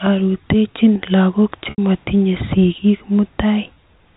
arutoichin lakok chematinyei sikiik mutai